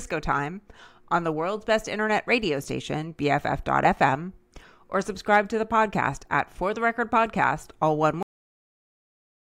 time on the world's best internet radio station, BFF.fm, or subscribe to the podcast at For the Record Podcast, all one